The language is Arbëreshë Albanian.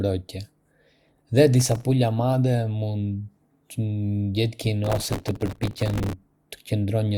mbrojtje, dhe disa pula madje mund t'i ndjekin ose të përpiqen të qëndrojnë